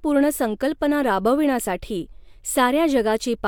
संकल्पना राबविण्यासाठी साऱ्या जगाची